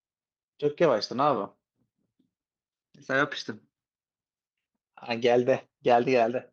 Çok yavaştın abi. Sen yapıştın. Ha, geldi. Geldi geldi.